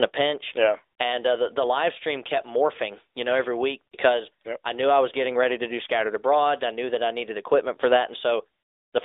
in a pinch. Yeah and uh, the, the live stream kept morphing you know every week because yep. i knew i was getting ready to do scattered abroad i knew that i needed equipment for that and so the